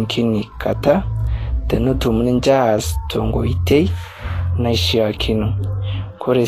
tenkini kata tenetum ninche as tenkoitei naishakino